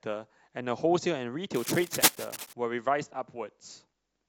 sector and the wholesale and retail trade sector were revised upwards